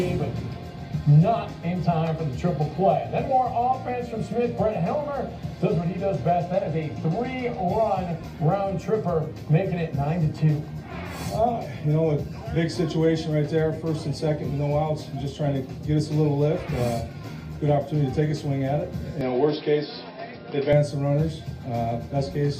DP, but not in time for the triple play. Then more offense from Smith. Brett Helmer does what he does best. That is a three-run round tripper, making it 9 to two. Uh, you know, a big situation right there, first and second, no outs. Just trying to get us a little lift. Uh, good opportunity to take a swing at it. You know, worst case, advance the runners. Uh, best case,